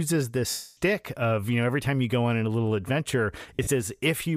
uses this shtick of you know every time you go on in a little adventure, it's as if you